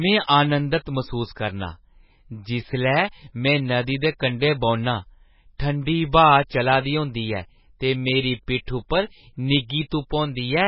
में आनंदत मसूस करनां जिसलै में नदी दे कंढै बौह्‌न्नां, ठंडी ब्हा चला दी होंदी ऐ ते मेरी पिट्ठी उप्पर निग्घी धुप्प होंदी ऐ